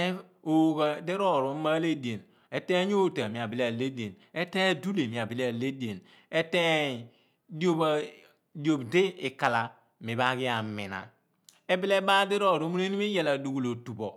oogh adiroor oho mi ma lhe edien eteeny otaany mia bele aheh edien, eteeny dulee mia bele ale edien eteeny diop di ikula mima ghia mina ebele ebaal diroor omune niom iyaal adughul otuph